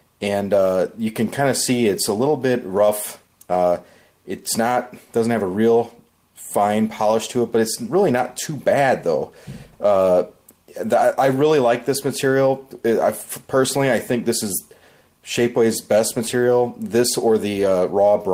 and uh, you can kind of see it's a little bit rough. Uh, it's not doesn't have a real fine polish to it, but it's really not too bad though. Uh, I really like this material. I personally I think this is Shapeway's best material. This or the uh, raw